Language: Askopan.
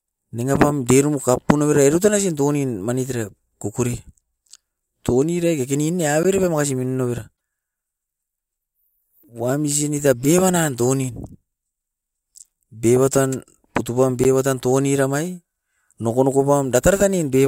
Nangapam derumu kapunoire rutanasin tounin manit era kokore. Tounire kekenin ne averepa makasi minun avera, wamsin ita biama nan tounin. Bebaton putu pam bebatan touni ramae, nokonoko pam dakaraka nin bebat